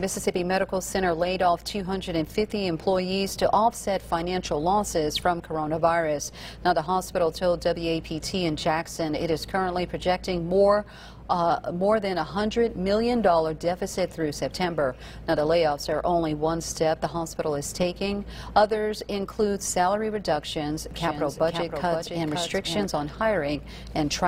Mississippi Medical Center laid off 250 employees to offset financial losses from coronavirus. Now, the hospital told WAPT in Jackson it is currently projecting more uh, more than a $100 million deficit through September. Now, the layoffs are only one step the hospital is taking. Others include salary reductions, capital budget cuts, and restrictions on hiring and